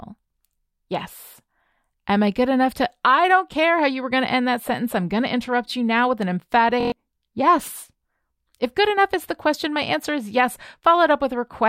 Yes. Am I good enough to? I don't care how you were going to end that sentence. I'm going to interrupt you now with an emphatic yes. If good enough is the question, my answer is yes, followed up with a request